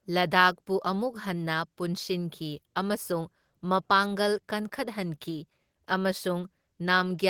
ꯂꯗꯥꯈꯄꯨ ꯑꯃꯨꯛ ꯍꯟꯅ ꯄꯨꯟꯁꯤꯟꯈꯤ ꯑꯃꯁꯨꯡ ꯃꯄꯥꯡꯒꯜ ꯀꯟꯈꯠꯍꯟꯈꯤ ꯑꯃꯁꯨꯡ ꯅꯥꯝꯒ꯭ꯌꯥꯜ